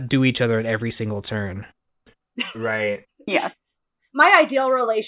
outdo each other at every single turn. Right. yeah. My ideal relationship,